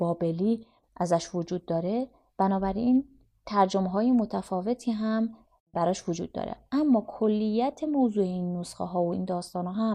بابلی ازش وجود داره بنابراین ترجمه های متفاوتی هم براش وجود داره اما کلیت موضوع این نسخه ها و این داستان ها